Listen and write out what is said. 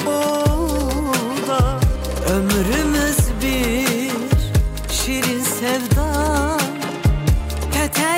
bolda Ömrümüz bir şirin sevda